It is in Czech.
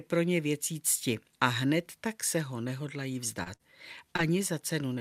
pro ně věcí cti a hned tak se ho nehodlají vzdát. Ani za cenu